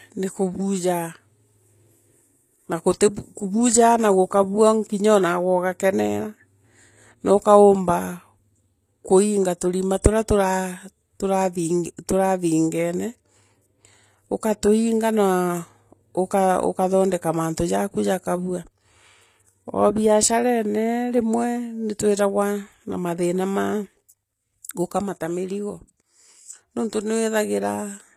ni kubujaa na kubujaa na gutabua o na kinya naagwe ugakenera, nokaomba kuinga furima tuizi turaa tura turathingene ukatuinga na uka ukathoreleka mantu jaku. jakabua. O biasharene ii runwe nitwiragwa na